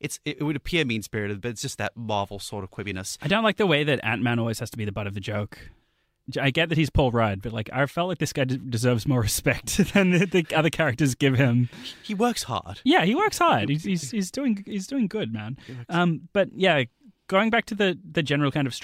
It's it would appear mean spirited, but it's just that Marvel sort of quibbiness. I don't like the way that Ant Man always has to be the butt of the joke. I get that he's Paul Rudd, but like I felt like this guy d- deserves more respect than the, the, other characters give him. He works hard. Yeah, he works hard. He's he's, he's doing he's doing good, man. Um, but yeah, going back to the the general kind of